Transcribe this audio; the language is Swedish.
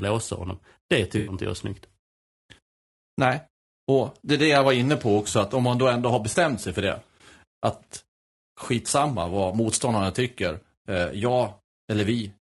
blåsa honom. Det tycker inte jag är snyggt. Nej, och det är det jag var inne på också att om man då ändå har bestämt sig för det. Att skitsamma vad motståndarna tycker. Eh, jag, eller vi,